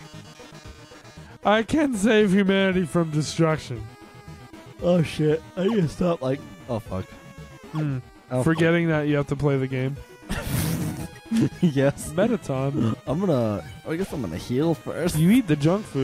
I can save humanity from destruction. Oh shit! I need to stop. Like, oh fuck. Mm. Oh, Forgetting fuck. that you have to play the game. yes. Mettaton. I'm gonna. I guess I'm gonna heal first. You eat the junk food.